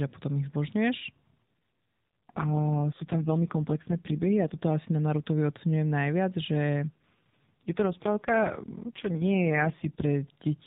a potom ich zbožňuješ. A sú tam veľmi komplexné príbehy a toto asi na Narutovi ocenujem najviac, že je to rozprávka, čo nie je asi pre deti